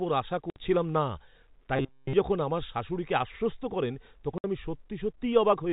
আশা করছিলাম না, তাই তিনি যখন আমার শাশুড়িকে আশ্বস্ত করেন, তখন আমি সত্যিই অবাক